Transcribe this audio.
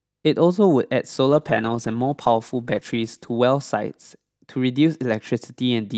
it also would add solar panels and more powerful batteries to well sites to reduce electricity and